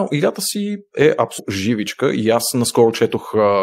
играта си е абсолютно живичка и аз наскоро четох а,